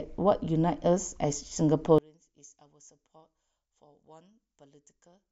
that what unites us as Singaporeans is our support for one political